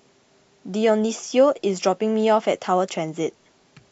Dionicio is dropping me off at Tower Transit